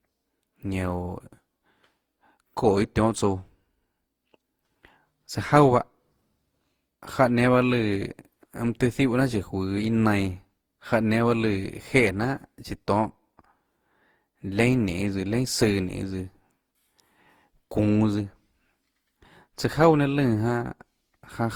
ñanã oå çoè iâ tionhà tsouã tsaã jauà bahâ jáhã nénâ bahâ lùã mønâ tøê jiúhã jnanhà chíå juøå iâ nainã áhã nénâ bahâ lùã jeeè jnanhà chiã tonhâ leínà ninê tsøã leínà sùã ninê tsøã çuunå tsøã tsøã juaà nénâ lùnã janã janã